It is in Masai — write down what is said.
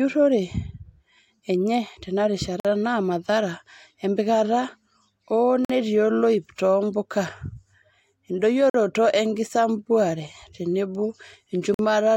lenjurore enye tena rishata naa mathara empikata oo neetioloip too mpuka, endoyioroto enkisampuare tenebo enchumata